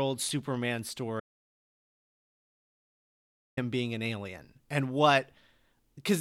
Superman story him being an alien and what because